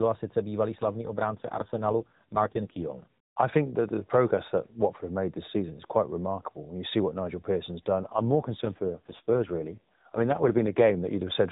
a sice bývalý slavný obránce Arsenalu Martin Keown. I think that the progress that Watford have made this season is quite remarkable. When you see what Nigel Pearson's done, I'm more concerned for, for Spurs, really. I mean, that would have been a game that you'd have said